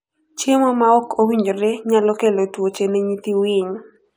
Chiemo maok owinjore nyalo kelo tuoche ne nyithii winy.